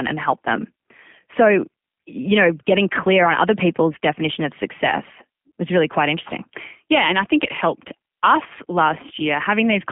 and help them. So you know, getting clear on other people's definition of success was really quite interesting. Yeah, and I think it helped us last year having these